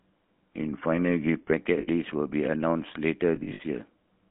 in final gift package list will be announced later this year